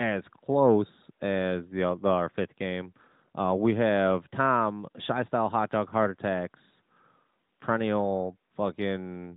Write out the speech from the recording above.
as close as the, uh, the our fifth game. Uh, we have Tom Shy Style Hot Dog Heart Attacks, perennial fucking